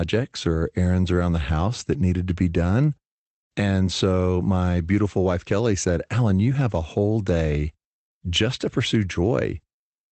projects or errands around the house that needed to be done. And so my beautiful wife Kelly said, Allen, you have a whole day just to pursue joy.